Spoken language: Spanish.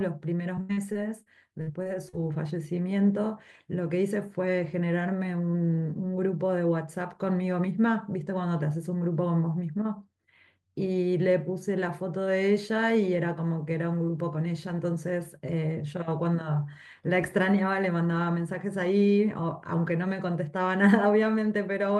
los primeros meses, después de su fallecimiento, lo que hice fue generarme un, un grupo de WhatsApp conmigo misma, ¿viste? Cuando te haces un grupo con vos mismo. Y le puse la foto de ella y era como que era un grupo con ella. Entonces, eh, yo cuando la extrañaba le mandaba mensajes ahí, o- aunque no me contestaba nada, obviamente, pero